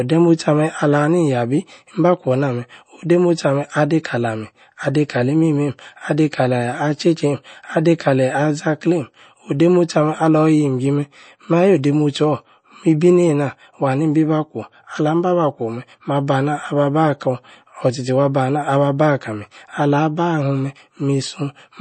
odemotsi-ameh alahani-inya-bi-imbah-kwor-nah-meh. odemotsi-ameh adeī kala-mi. adei-kali-imimeim. adeī-kaleeh ah-tchei-tcheim. adeī-kaleeh ahȝakleim. odemotsi-ameh alor Yim-it chji-meh. mah-Yoh-odemotchor. mi-bi neinaah Yanini-imbi-bah kwor. alam-bah-bah kwor-meh. mabana-abah-baah-akor. or-tchi-tchi Waba-anah aba-baah-akami. alah bah-ahnn-meh. mi-sunh.